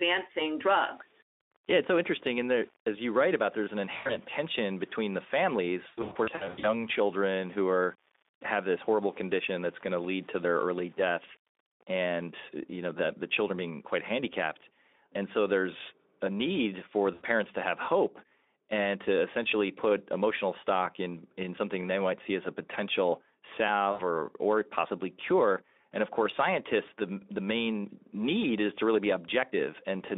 advancing drugs. Yeah, it's so interesting. And there, as you write about, there's an inherent tension between the families, who of course have young children who are have this horrible condition that's going to lead to their early death, and you know the the children being quite handicapped, and so there's a need for the parents to have hope and to essentially put emotional stock in in something they might see as a potential salve or or possibly cure and of course, scientists, the, the main need is to really be objective and to